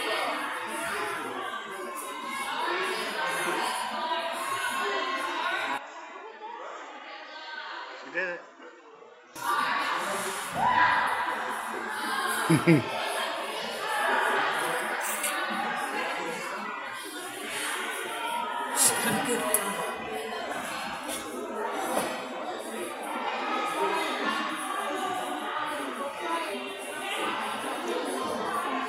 did it.